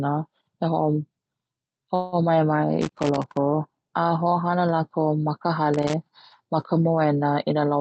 e ho'o homa'ema'e ko loko a ho'ohana lakou ma ka hale ma ka moena i na